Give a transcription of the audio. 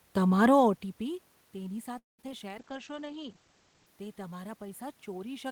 તમારો O. T. P. તેની સાથે શેર કરશો નહીં. તે તમારા પૈસા ચોરી